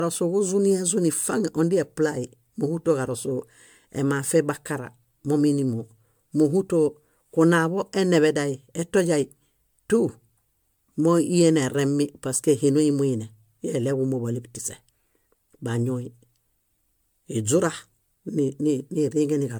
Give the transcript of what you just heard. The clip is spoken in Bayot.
ġarosu ġuzuniezuni faŋ, ódii eplai. Móhuto ġarosu emafe bakara, momuini móo. Móhuto kunaḃo eneḃeday, etojay tú. Móo ineremi paske hinui muine, íi eɭeġumo báleṗ tiśe. Bañuohi, iźura ni- ni- niriŋe